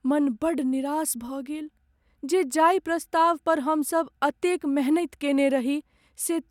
मन बड़ निरास भऽ गेल जे जाहि प्रस्ताव पर हमसब एतेक मेहनति कयने रही से